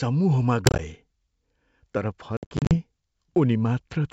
समूहमा गए तर फर्किने उनीमात्र